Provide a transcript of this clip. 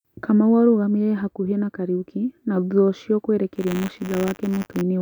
Kamau arũgamire hakuhi na Kariuki na thutha ucio kũerekeria mũcinga wake mũtũeinĩ